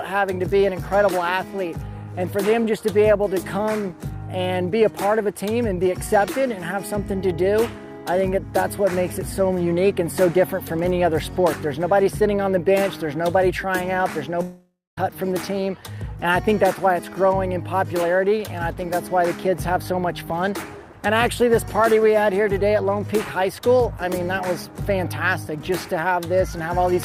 having to be an incredible athlete. And for them just to be able to come and be a part of a team and be accepted and have something to do, I think that's what makes it so unique and so different from any other sport. There's nobody sitting on the bench, there's nobody trying out, there's nobody cut from the team. And I think that's why it's growing in popularity. And I think that's why the kids have so much fun. And actually this party we had here today at Lone Peak High School, I mean, that was fantastic just to have this and have all these